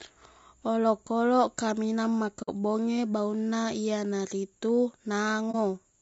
Olokkoloq kaminang makkebbongnge baunna iyanaritu nango